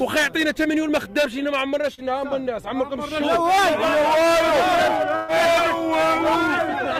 وخا يعطينا 8 ما خدامش لينا ما عمرنا شفناها الناس عمركم شفتوها